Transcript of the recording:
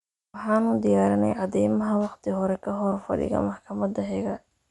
Waxaanu diyaarinay cadaymaha wakhti hore ka hor fadhiga maxkamada xiga.